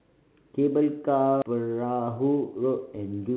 Cable Car Perahu Road and